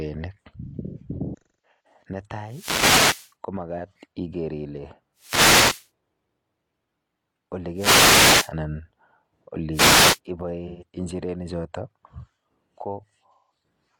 injirenik. netai, ko makat iker ile olikende anan oliiboe injirenichoto ko